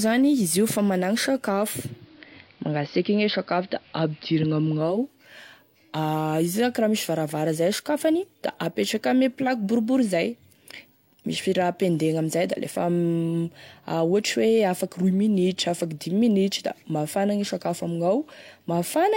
zany izy io famanagny sakafo mangaseky igny e sakafo da hampidirigny amignao aaa izy io zany akoraha misy varavara zay sokafagny da apetraky ame plaque boribory zay misy raha pendegny amizay da lefa ohatry hoe afaky roa minitry afaka dimy minitry da mafa, gne sakafo amignao mafana